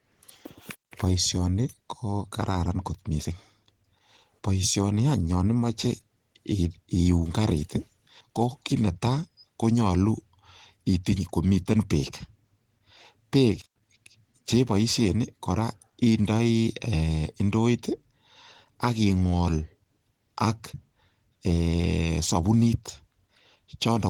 Boisioni ko kararan kot mising, boisioni any yon imoche iun karit ii ko kit netai konyolu itiny komiten beek. Beek che iboisien kora indoi indoit ak ing'ol ak sobunit. Chondo